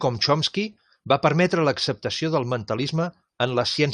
com Chomsky va permetre l'acceptació del mentalisme en les